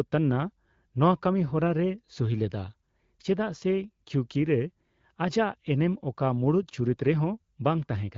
ᱛᱟᱱᱱᱟ ᱱᱚᱣᱟ ᱠᱟᱹᱢᱤᱦᱚᱨᱟ ᱨᱮᱭ ᱥᱩᱦᱤ ᱞᱮᱫᱟ, ᱪᱮᱫᱟᱜ ᱥᱮ ᱠᱤᱭᱩᱠᱤᱨᱮ ᱟᱡᱟᱜ ᱮᱱᱮᱱ ᱚᱠᱟ ᱢᱩᱲᱩᱫ ᱪᱩᱨᱤᱛ ᱨᱮᱦᱚᱸ ᱵᱟᱝ ᱛᱟᱦᱮᱸ